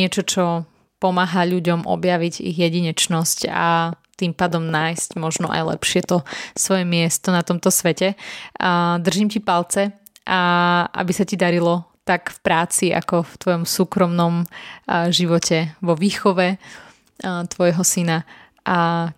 niečo, čo pomáha ľuďom objaviť ich jedinečnosť a tým pádom nájsť možno aj lepšie to svoje miesto na tomto svete. A držím ti palce, a aby sa ti darilo tak v práci, ako v tvojom súkromnom živote, vo výchove tvojho syna a